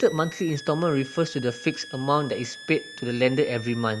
monthly instalment refers to the fixed amount that is paid to the lender every month